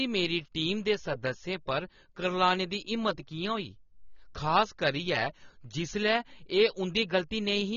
मेरी टीम दे सदस्यें पर करलाने दी हिम्मत किʼयां होई, खास करियै जिसलै एह् उंʼदी गलती नेईं